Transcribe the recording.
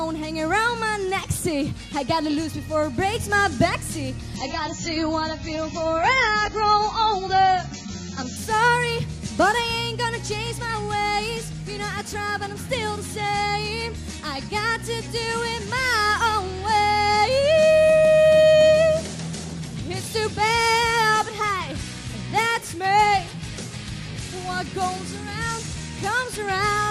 stone hanging around my neck, see. I gotta lose before it breaks my back, see. I gotta see what I feel for I grow older. I'm sorry, but I ain't gonna change my ways. You know, I try, but I'm still the same. I got to do it my own. what goes around comes around,